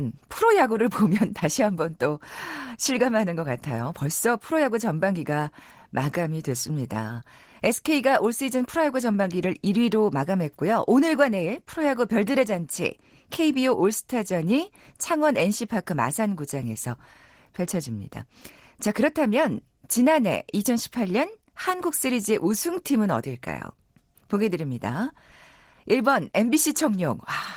프로야구를 보면 다시 한번 또 실감하는 것 같아요. 벌써 프로야구 전반기가 마감이 됐습니다. SK가 올 시즌 프로야구 전반기를 1위로 마감했고요. 오늘과 내일 프로야구 별들의 잔치 KBO 올스타전이 창원 NC파크 마산구장에서 펼쳐집니다. 자, 그렇다면 지난해 2018년 한국 시리즈의 우승팀은 어딜까요? 보게 드립니다. 1번 MBC 청룡. 아,